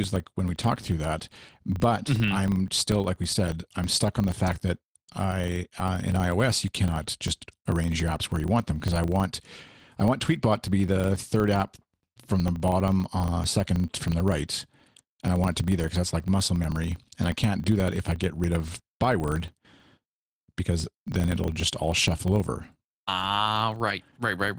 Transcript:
like when we talk through that. But mm-hmm. I'm still, like we said, I'm stuck on the fact that I uh, in iOS you cannot just arrange your apps where you want them because I want I want Tweetbot to be the third app from the bottom, uh, second from the right, and I want it to be there because that's like muscle memory, and I can't do that if I get rid of Byword because then it'll just all shuffle over. Ah, uh, right, right, right,